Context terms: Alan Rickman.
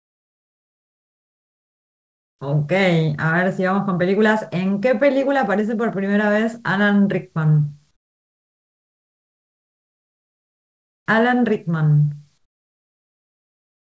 Ok, a ver si vamos con películas. ¿En qué película aparece por primera vez Alan Rickman? Alan Rickman.